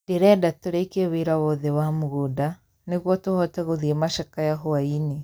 Ndĩrenda tũrĩkie wĩra wothe wa mũgũnda . Nĩguo tũhote gũthie macakaya hwainĩ.